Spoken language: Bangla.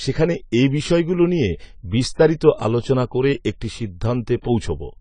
সেখানে এ বিষয়গুলো নিয়ে বিস্তারিত আলোচনা করে একটি সিদ্ধান্তে পৌঁছব